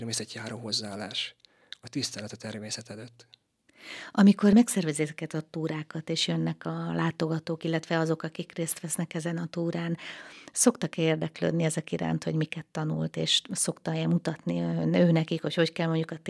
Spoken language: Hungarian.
természetjáró hozzáállás, a tisztelet a természet előtt. Amikor megszervezik ezeket a túrákat, és jönnek a látogatók, illetve azok, akik részt vesznek ezen a túrán, szoktak érdeklődni ezek iránt, hogy miket tanult, és szokta-e mutatni ő, ő nekik, hogy hogy kell mondjuk a